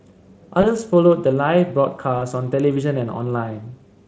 others followed the live broadcast on television and online